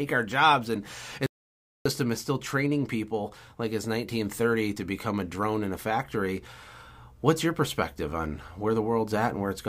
our jobs, and and system is still training people like it's 1930 to become a drone in a factory. What's your perspective on where the world's at and where it's